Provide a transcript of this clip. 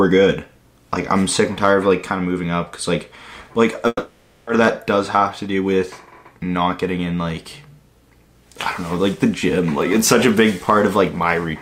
good like I'm sick and tired of like kind of moving up because like like a that does have to do with not getting in like I don't know like the gym like it's such a big part of like my